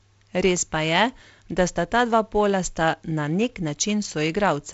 Res pa je, da sta ta dva pola sta na nek način soigralca.